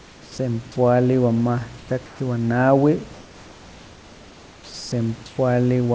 sempoalli iwan mahtlaktli iwan nawi, sempoalli iwan